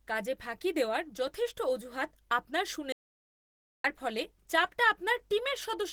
কাজে ফাঁকি দেওয়ার যথেষ্ট অজুহাত আপনার শুনেছি যার ফলে চাপটা আপনার টিমের সদস্যের